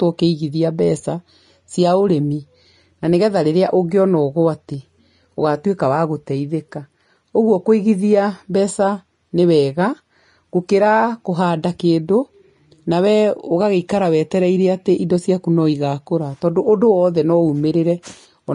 ũkĩigithia mbeca cia ũrĩmi na nĩ getha rĩrrĩa ũngĩona ũgwati ũgatuĩka wa gũteithĩka. Ũguo kũigithia mbeca nĩ wega gũkĩra kũhanda kĩndũ nawe ũgagĩikara wetereire atĩ indo ciaku no igakũũra, tondũ ũndũ wothe no umĩrĩre